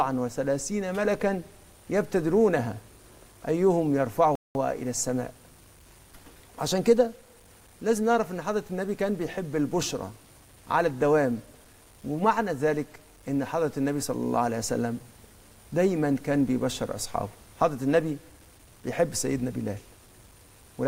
وثلاثين ملكا يبتدرونها أيهم يرفعها إلى السماء عشان كده لازم نعرف أن حضرة النبي كان بيحب البشرى على الدوام ومعنى ذلك أن حضرة النبي صلى الله عليه وسلم دايما كان بيبشر أصحابه حضرة النبي بيحب سيدنا بلال